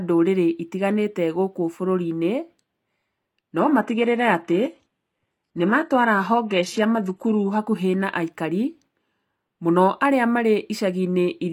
ndũrĩrĩ itiganĩte gũkũ bũrũri-inĩ, nomatigĩrĩre atĩ nĩmatwara honge cia mathukuru hakuhĩ na aikari mũno arĩa marĩ icagi-inĩ